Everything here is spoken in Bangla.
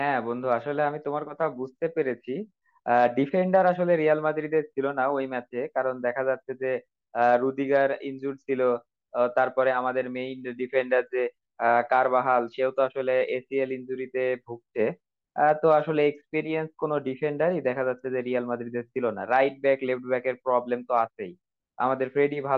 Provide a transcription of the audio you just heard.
হ্যাঁ বন্ধু আসলে আমি তোমার কথা বুঝতে পেরেছি ডিফেন্ডার আসলে রিয়াল মাদ্রিদের ছিল না ওই ম্যাচে কারণ দেখা যাচ্ছে যে আহ, রুদিগার ইনজুর ছিল আহ, তারপরে আমাদের মেইন ডিফেন্ডার যে আহ, কারবাহাল সেও তো আসলে এসিএল ইনজুরিতে ভুগছে আহ, তো আসলে এক্সপিরিয়েন্স কোনো ডিফেন্ডারই দেখা যাচ্ছে যে রিয়াল মাদ্রিদের ছিল না রাইট ব্যাক লেফট ব্যাক এর প্রবলেম তো আছেই আমাদের ফ্রেডি